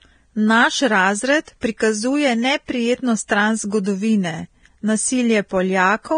Naš razred prikazuje neprijetno stran zgodovine, nasilje Poljakov